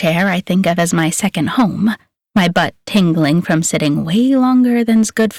I think of as my second home, my butt tingling from sitting way longer than's good